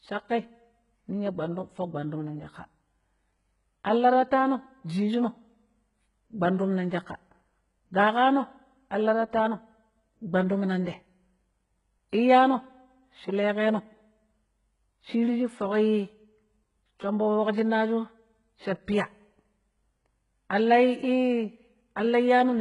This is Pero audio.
caƙƙai ninya gwandum fok gwandum nong caƙƙa an la tattano jijino gwandum nong caƙƙa, gaƙaano an la tattano gwandum nong te, iyyano shi leeƙeno shiiriji fok'i shombo foƙ shinaju sha, piya, an lai'i, alai iyyano